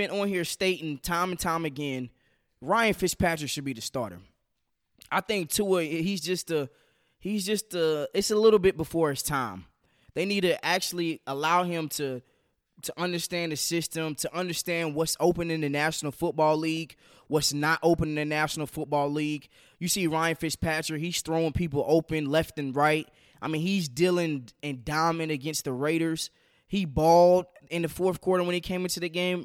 been on here stating time and time again Ryan Fitzpatrick should be the starter. I think Tua, he's just a, he's just a, it's a little bit before his time. They need to actually allow him to to understand the system, to understand what's open in the National Football League, what's not open in the National Football League. You see Ryan Fitzpatrick, he's throwing people open left and right. I mean, he's dealing and Diamond against the Raiders. He balled in the fourth quarter when he came into the game,